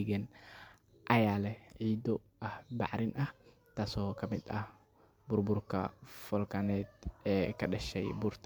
deggan ayaa leh ciiddo aad u bacrin ah, taasoo ka timid burburka foolkaaneed ee ka dhashay buurta